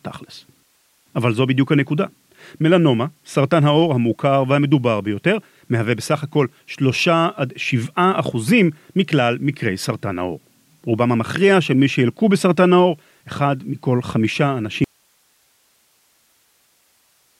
תכלס. אבל זו בדיוק הנקודה. מלנומה, סרטן העור המוכר והמדובר ביותר, מהווה בסך הכל 3 עד 7 אחוזים מכלל מקרי סרטן העור. רובם המכריע של מי שילקו בסרטן העור, אחד מכל חמישה אנשים